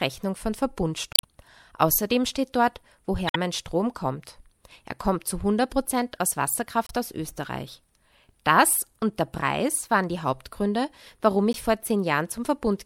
Rechnung von Verbundstrom. Außerdem steht dort, woher mein Strom kommt. Er kommt zu 100% aus Wasserkraft aus Österreich. Das und der Preis waren die Hauptgründe, warum ich vor zehn Jahren zum Verbund